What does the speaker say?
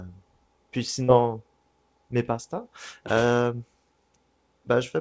puis sinon, mes passe-temps. Euh, Ben, je fais